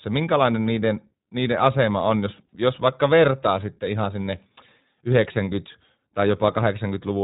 Minkälainen niiden, niiden asema on, jos, jos vaikka vertaa sitten ihan sinne 90- tai jopa 80-luvulle,